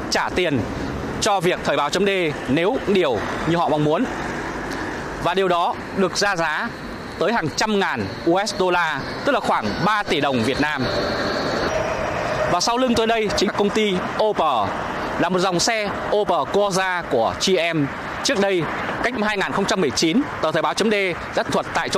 trả tiền cho việc Thời báo chấm nếu điều như họ mong muốn. Và điều đó được ra giá tới hàng trăm ngàn US USD tức là khoảng 3 tỷ đồng Việt Nam. Và sau lưng tôi đây chính công ty Opel là một dòng xe Opel Corsa của GM. Trước đây, cách năm 2019, tờ Thời báo.d đã tường thuật tại chỗ